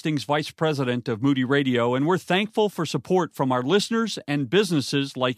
Vice President of Moody Radio, and we're thankful for support from our listeners and businesses like